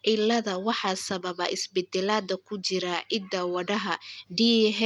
ciilada waxaa sababa isbeddellada ku jira hidda-wadaha